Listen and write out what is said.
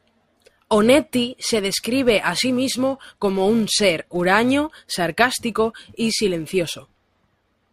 Onetti se describe a sí mismo como un ser huraño, sarcástico y silencioso.